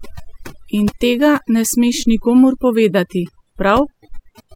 In tega ne smeš nikomur povedati, prav?